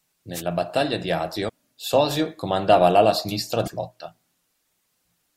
Nella Battaglia di Azio, Sosio comandava l'ala sinistra flotta.